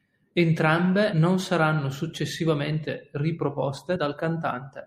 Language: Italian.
Entrambe non saranno successivamente riproposte dal cantante.